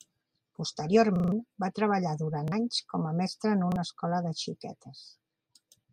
Posteriorment, va treballar durant anys com a mestra en una escola de xiquetes.